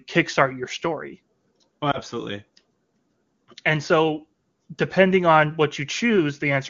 kickstart your story. Oh, absolutely and so depending on what you choose the answer